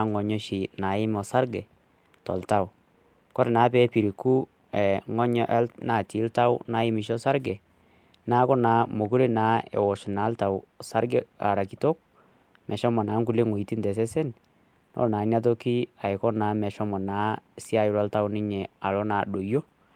ing'onyo oshi naiim orsarge toltau kore naa peepiriku ing'onyo naatii oltau naaim orsarge neeku naa mekure naa ewosh eng'ony sarge arakitok meshomo naa nkulie weuitin tesesen nelo naa ina toki aiko naa meshomo naa esiai oltau meshomo naa ninye alo naa adoyio